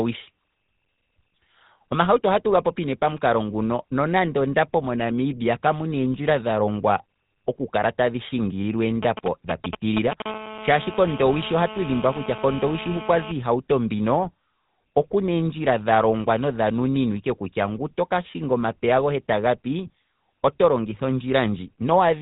omahauto ohatu ga popi nee pamukalo nguno nonde ondapo monamibia kamuna eendjila dha longwa dho kukala tamu shingililwa eendapo dha pitilila, shaashi kondowishi ohatu dhimbwa kutya, kondowishi hu kwazi iihauto mbino, okuna eendjila dha longwa nodha nuninwa ike kutya, ngu toka shinga omapeya gohe taga pi, oto longitha ondjila ndji, no waadhika